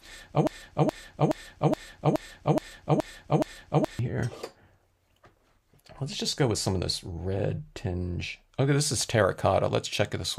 I want here. Let's just go with some of this red tinge. Okay, this is terracotta. Let's check this